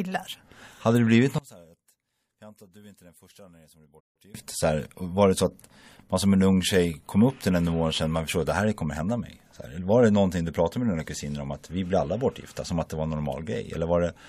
killar. Hade det blivit någon så här att, jag antar att du inte är den första anledningen som blir bortgift, så här, var det så att man som en ung tjej kom upp till den nivån sen man förstod att det här kommer hända mig? Så här, var det någonting du pratade med dina kusiner om att vi blir alla bortgifta, som att det var en normal grej? Eller var det